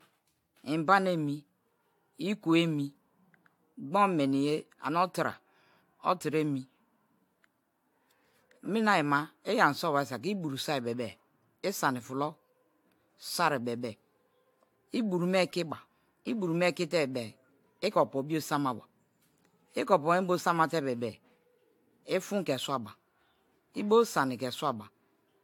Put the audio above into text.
imbana emi, iku emi, gbon meni ye ane̱ otira, otira emi. Mani ayima iyani soba saka i̱ buru soi bebe. Isani fulo soari bebe iburu me̱ ekiba iburu me̱ ekite bebe ike opobio sama ike opo mẹ bo samate bebe i̱ fu̱n ke̱ swaba ibo sani ke̱ swaba,